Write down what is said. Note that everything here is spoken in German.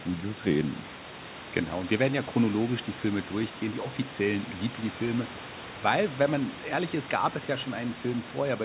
Studios reden. Genau, und wir werden ja chronologisch die Filme durchgehen, die offiziellen Ghibli-Filme, weil, wenn man ehrlich ist, gab es ja schon einen Film vorher, bei